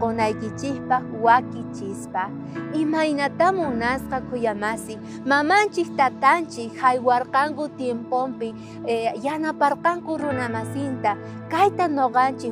qunaykichikpaq wakichispa imaynata munasqa kuyamasi mamanchik tatanchik jaywarqanku tiempompi eh, yanaparqanku runamasinta kayta noqanchik